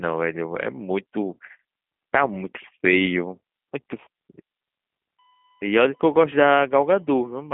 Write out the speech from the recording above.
não, velho. É muito, tá muito feio, muito feio. E olha que eu gosto da Gal Gadot, viu?